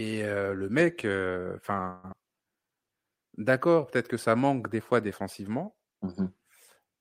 Et euh, le mec, enfin, d'accord, peut-être que ça manque des fois défensivement. Mm-hmm.